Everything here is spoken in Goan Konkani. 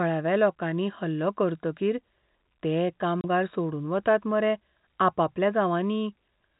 थळाव्या लोकांनी हल्लो करतकीर ते कामगार सोडून वतात मरे आपापल्या गांवांनी,